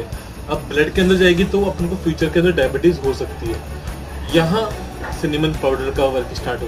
है अब ब्लड के अंदर जाएगी तो अपने को फ्यूचर के अंदर डायबिटीज़ हो सकती है यहाँ सिनेमन पाउडर का वर्क स्टार्ट